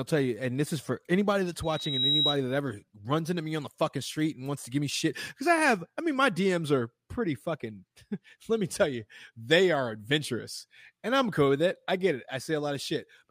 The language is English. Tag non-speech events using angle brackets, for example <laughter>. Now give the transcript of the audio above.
I'll tell you, and this is for anybody that's watching and anybody that ever runs into me on the fucking street and wants to give me shit. Cause I have, I mean, my DMs are pretty fucking, <laughs> let me tell you, they are adventurous. And I'm cool with it. I get it. I say a lot of shit.